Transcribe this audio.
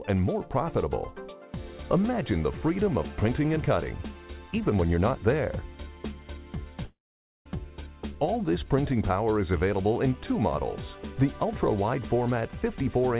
and more profitable. Imagine the freedom of printing and cutting, even when you're not there. All this printing power is available in two models, the ultra-wide format 54-inch